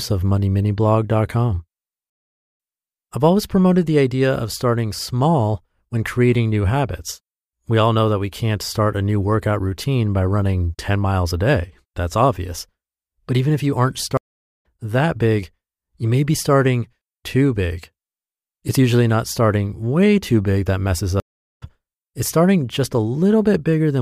of MoneyMiniBlog.com. I've always promoted the idea of starting small when creating new habits. We all know that we can't start a new workout routine by running 10 miles a day. That's obvious. But even if you aren't starting that big, you may be starting too big. It's usually not starting way too big that messes us It's starting just a little bit bigger than